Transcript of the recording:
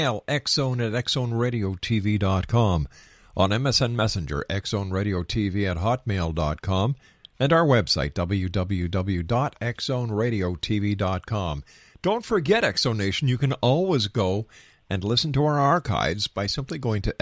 Email xzone at xzoneradiotv.com. On MSN Messenger, xzoneradiotv at hotmail.com. And our website, www.xzoneradiotv.com. Don't forget, X Zone Nation, you can always go and listen to our archives by simply going to